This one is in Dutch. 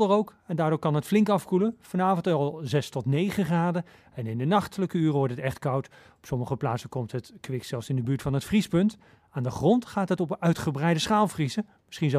ook en daardoor kan het flink afkoelen. Vanavond al 6 tot 9 graden en in de nachtelijke uren wordt het echt koud. Op sommige plaatsen komt het kwik zelfs in de buurt van het vriespunt. Aan de grond gaat het op een uitgebreide schaal vriezen, misschien zelfs